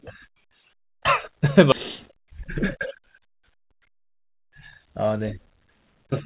네, 아, 네.